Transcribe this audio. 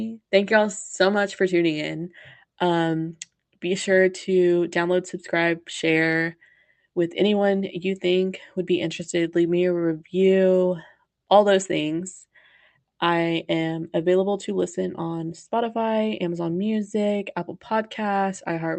Thank y'all so much for tuning in. Um, be sure to download, subscribe, share with anyone you think would be interested. Leave me a review, all those things. I am available to listen on Spotify, Amazon Music, Apple Podcasts,